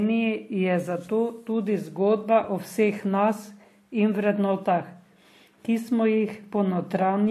je zato tudi zgodba o vseh nas in vrednotah, ki smo jih ponotranjili